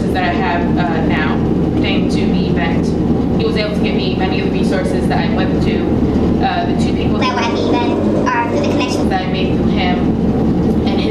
that I have uh, now pertaining to the event. He was able to get me many of the resources that I went to uh, the two people that were at the event are through the connections that I made through him and his